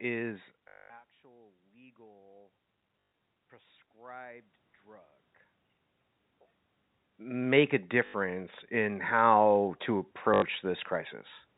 is actual legal prescribed drug make a difference in how to approach this crisis?